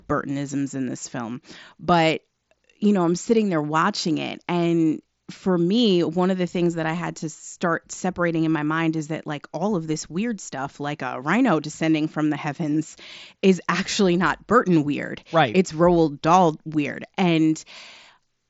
Burtonisms in this film, but you know, I'm sitting there watching it, and for me, one of the things that I had to start separating in my mind is that, like, all of this weird stuff, like a rhino descending from the heavens, is actually not Burton weird. Right. It's Roald Dahl weird. And